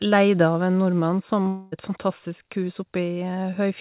Leide av en nordmann som et fantastisk hus oppi